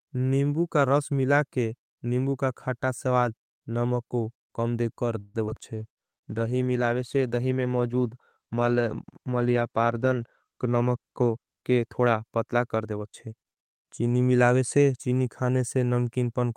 निम्बू का रस मिला के निम्बू का खाटा स्वाग नमक को। कम दे कर देवाच्छे दही मिलावेशे दही में मौजूद मल्या। पारदन के नमक को थोड़ा पतला कर देवाच्छे चीनी। मिलावेशे चीनी खाने से नमकीन पन